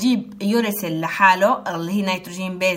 اجيب يوريسيل لحاله اللي هي نيتروجين بيز